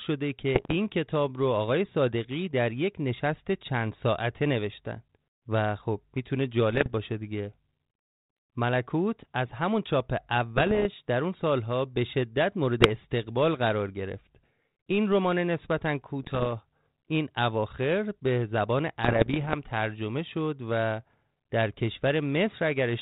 شده که این کتاب رو آقای صادقی در یک نشست چند ساعته نوشتن و خب میتونه جالب باشه دیگه. ملکوت از همون چاپ اولش در اون سالها به شدت مورد استقبال قرار گرفت. این رمان نسبتا کوتاه این اواخر به زبان عربی هم ترجمه شد و در کشور مصر اگر